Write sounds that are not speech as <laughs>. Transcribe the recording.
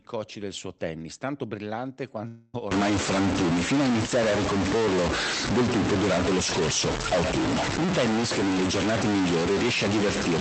cocci del suo tennis, tanto brillante quanto <laughs> ormai in frantumi, fino a iniziare a ricomporlo del tutto durante lo scorso autunno. Un tennis che nelle giornate migliori, riesce a divertire, ma